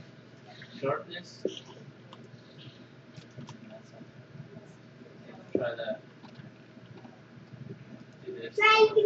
Sharpness?